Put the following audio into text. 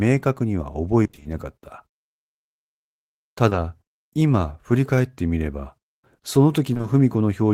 明確には覚えていなかった。ただ、今振り返ってみれば、その時の文子の表